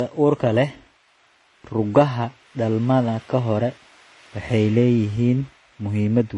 uurka leh, rugaha dhalmada ka hor waxay leeyihiin muhiimad